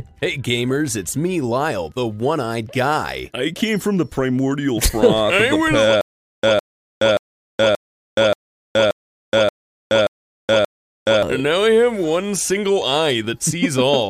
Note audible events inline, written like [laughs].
Hey gamers, it's me Lyle, the one-eyed guy. I came from the primordial [laughs] frog. I, was, I And now I have one single eye that sees all.